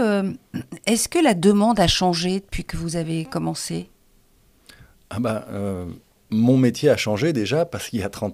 euh, la demande a changé depuis que vous avez commencé ah ben, euh, Mon métier a changé déjà parce qu'il y a 30